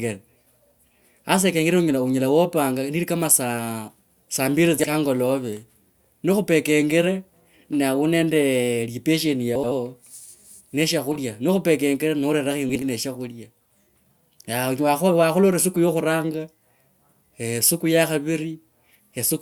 hasa ekongele yino onyela wopanga ni yili kama saa mbiri tsya angolove, nokhupa e kengele na uende lipesheni yao, ne shakhulya. onyela wakho, wakhola orio e suku yokhuranga suku ya khaviri, es uku